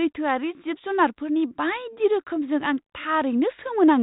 लैथोआरि जिब जुनारफोरनि बायदि रोखोमजों आं थारैनो सोमोनाङो!